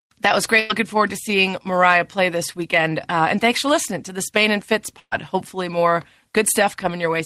That was great. Looking forward to seeing Mariah play this weekend. Uh, and thanks for listening to the Spain and Fitz pod. Hopefully, more good stuff coming your way